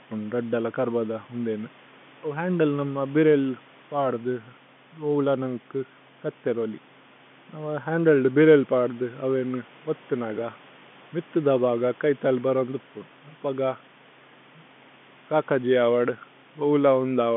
രദ്ദല കര്ബദ ഉന്ദേനു। ഓ ഹന്ദ്ലേ നമ ബിരേല് പദു, ഗോവുല നന്കു। കഥേരോലി നമ ഹന്ദ്ലേദ് ബിരേല് പദു അവേനുഏ। വോത്തുനഗ മിഥു ദ ബഗ കൈഥല് ബരന്ദ്। പ്പുനു അപഗ കകജി അവദു। ഗോവുല ഉന്ദവദു